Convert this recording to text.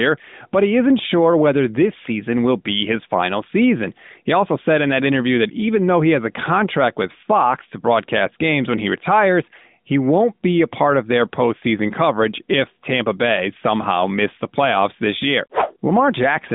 but he isn't sure whether this season will be his final season. He also said in that interview that even though he has a contract with Fox to broadcast games when he retires, he won't be a part of their postseason coverage if Tampa Bay somehow miss the playoffs this year. Lamar Jackson